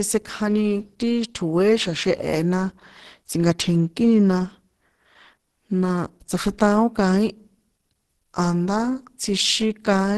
tskitsekjani ti tjo̱é xa̱ xehe natsi̱nka̱tje̱nkíni na, na tsaxreṭaón kaín, a̱ndá tsjixin kaín